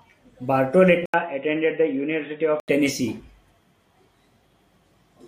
Bartoletta attended the University of Tennessee.